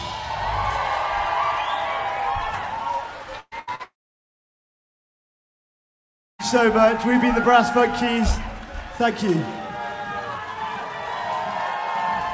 Thank you.